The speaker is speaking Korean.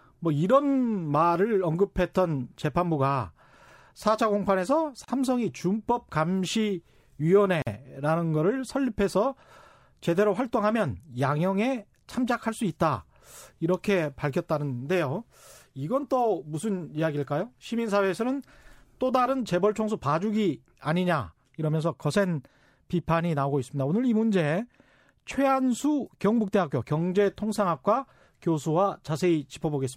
뭐 이런 말을 언급했던 재판부가 4차 공판에서 삼성이 준법 감시 위원회라는 거를 설립해서 제대로 활동하면 양형에 참작할 수 있다. 이렇게 밝혔다는데요. 이건 또 무슨 이야기일까요? 시민사회에서는 또 다른 재벌 총수 봐주기 아니냐. 이러면서 거센 비판이 나오고 있습니다. 오늘 이 문제 최한수 경북대학교 경제통상학과 교수와 자세히 짚어보겠습니다.